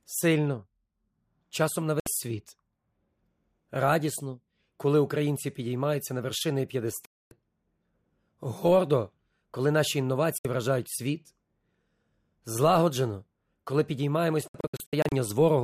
Сильно, часом на весь світ. Радісно, коли українці підіймаються на вершини і п'єдестали. Гордо, коли наші інновації вражають світ. Злагоджено, коли підіймаємось на протистояння з ворогом,